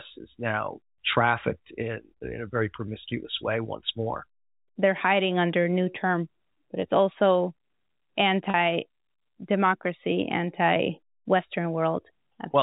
is now trafficked in, in a very promiscuous way once more. They're hiding under a new term, but it's also anti democracy, anti Western world. I've well,